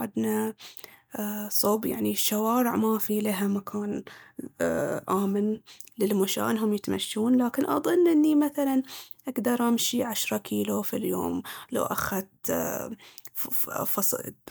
عندنا صوب يعني الشوارع ما في ليها مكان آمن للماشاة انهم يتمشون لكن أضن اني مثلاً اقدر امشي عشرة كيلو في اليوم لو اخذت فص-